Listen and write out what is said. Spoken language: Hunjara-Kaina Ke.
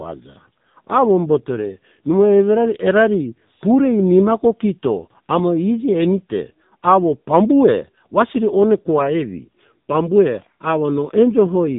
Avombotore no everi erari purei mimako kito amo iji eni te awo pambue wasiri one koa evi pambue awo no enjo hoi,